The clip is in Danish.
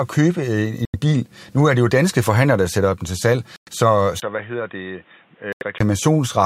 at købe øh, en bil, nu er det jo danske forhandlere, der sætter den til salg, så, så hvad hedder det, øh, reklamationsretten